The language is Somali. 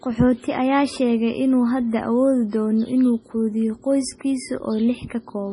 Qaxooti ayaa sheegay inuu hadda awoodi doono inuu quudiyo qoyskiisa oo lix ka kooban.